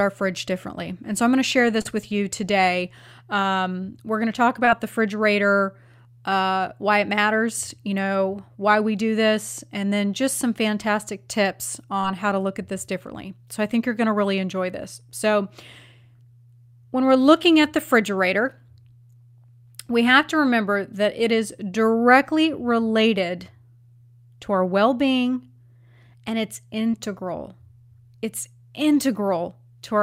our fridge differently. And so I'm going to share this with you today um, we're going to talk about the refrigerator, uh, why it matters, you know, why we do this, and then just some fantastic tips on how to look at this differently. So I think you're going to really enjoy this. So when we're looking at the refrigerator, we have to remember that it is directly related to our well being and it's integral. It's integral to our